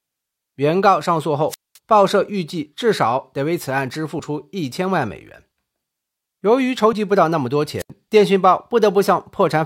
原告上诉后，报社预计至少得为此案支付出一千万美元。由于筹集不到那么多钱，《电讯报》不得不向破产